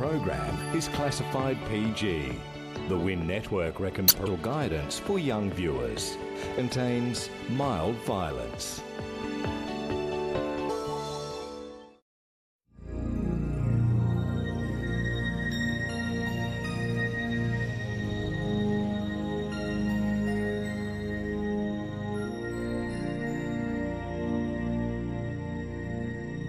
program is classified PG. The WIN network recommends parental guidance for young viewers. contains mild violence.